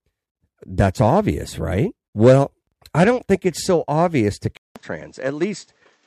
that's obvious, right? Well, I don't think it's so obvious to Caltrans. At least